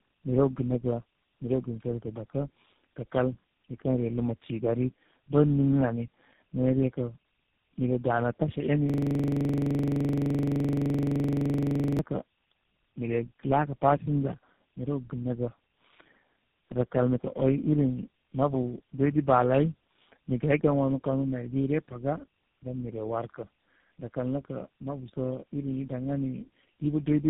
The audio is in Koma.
mirew gɨnəgə mi rew gɨnsəgə sə gbakə. Rəkal mi kəare kama cigari bə ənniŋ ami. Mi ren rekə mire dá nə tasha eni nə kə mi re laakə passenger mirew gɨnəgə. Rəkal mikə ‘way irin mabu devidə bálay, migaygan wanu kanu naybay ryə paga dan mi re warkə. Rəkal nə kə mabu sə iri idaŋ ani, i. bə